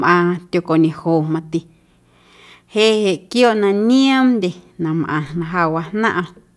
mꞌaaⁿ tyocañejo mati. Jeꞌ jeꞌ quiooꞌ na nioomndye na mꞌaⁿ na ja wajnaⁿꞌa